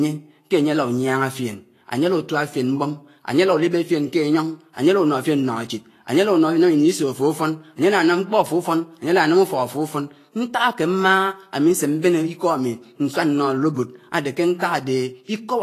ányè, ké ányè ala unyaña fieñ ké anyioñ, ányè ala unó fién ndógésit, ányè ala unó ánám ini'só àfò àfón, ányè ana nám mkpó àfò àfòn, ányè ana nám ufok àfòn. Ntàk ákè mmághá ámi nse mbén ikó ámi nsuán nnó adòlòbòt ádè ké ntàk ádèhè ikó